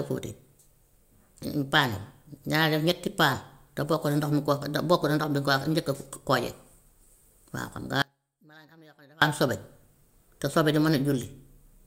fóotee, paan yi ñaari ñetti paan te bokkul ak ndox mi nga xa- da bokkul ak ndox bi nga koo njëkk a xoojee, waaw xam nga am sobe, te sobe du mën a julli,